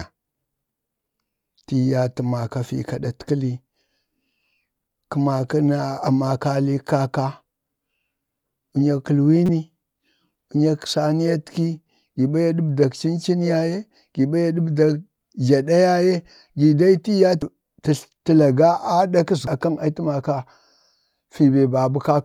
tii ya tə maka fii kaɗat-kəli, kə makə fii kaɗat-kəli, ka maka na amaka alii kaka. wunyak kəlwii ni, wunyak saniyat ki, gi za ya ɗəbdak cin- cin ya ye, gi dai tii ya təɗtə maka fii be ba bə kaka